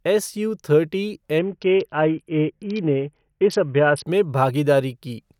SU thirty MKIAE ने इस अभ्यास में भागादीरी की।